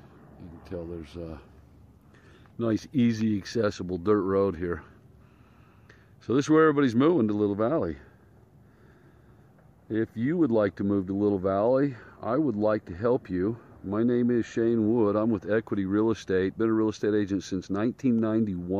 You can tell there's a nice, easy, accessible dirt road here. So this is where everybody's moving to Little Valley. If you would like to move to Little Valley, I would like to help you. My name is Shane Wood. I'm with Equity Real Estate. Been a real estate agent since 1991.